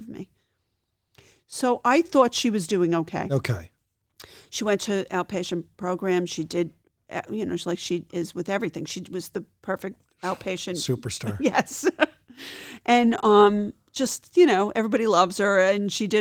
of me. So I thought she was doing okay. Okay. She went to outpatient program. She did, uh, you know, she's like she is with everything. She was the perfect outpatient superstar. yes. and um, just you know, everybody loves her, and she did